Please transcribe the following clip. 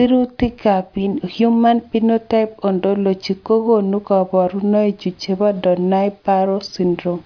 Sirutikab Human Phenotype Ontology kokonu koborunoikchu chebo Donnai Barrow syndrome.